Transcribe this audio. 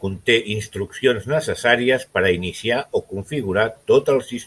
conté instruccions necessàries per a iniciar o configurar tot el